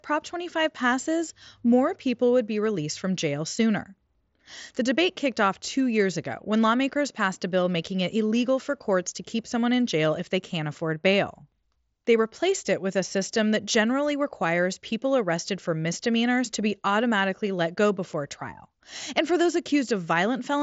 Prop 25 passes, more people would be released from jail sooner. The debate kicked off two years ago when lawmakers passed a bill making it illegal for courts to keep someone in jail if they can't afford bail. They replaced it with a system that generally requires people arrested for misdemeanors to be automatically let go before trial, and for those accused of violent